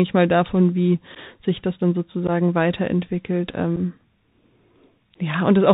mal davon, wie sich das dann sozusagen weiterentwickelt. Ähm, ja, und das auch